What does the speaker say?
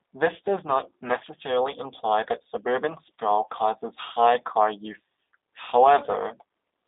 This does not necessarily imply that suburban sprawl causes high car use, however.